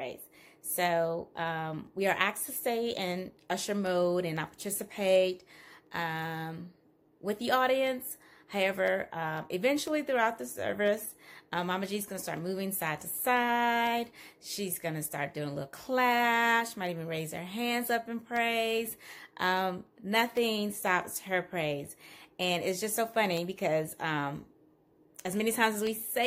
praise. So um, we are asked to stay in usher mode and I participate um, with the audience. However, um, eventually throughout the service, um, Mama G's going to start moving side to side. She's going to start doing a little clash, might even raise her hands up in praise. Um, nothing stops her praise. And it's just so funny because, um, as many times as we say